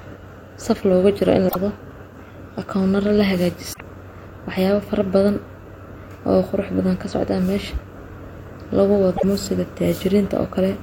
sf loogu jiro in account lagahaajisto waxyaaba fara badan oo qurux badan kasocdaan mesha laguwada kulmo sidi tajiriinta oo kale